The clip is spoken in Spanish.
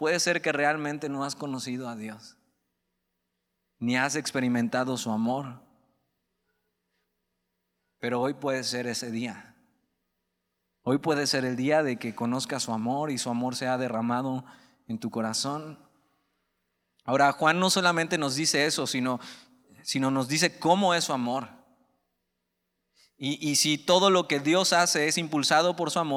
puede ser que realmente no has conocido a Dios, ni has experimentado su amor pero hoy puede ser ese día. Hoy puede ser el día de que conozcas su amor y su amor se ha derramado en tu corazón. Ahora, Juan no solamente nos dice eso, sino, sino nos dice cómo es su amor. Y, y, si todo lo que Dios hace es impulsado por su